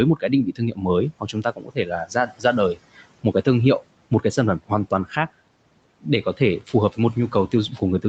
một cái định vị thương hiệu mới hoặc chúng ta cũng có thể là ra ra đời một cái thương hiệu một cái sản phẩm hoàn toàn khác để có thể phù hợp với một nhu cầu tiêu dùng của người tiêu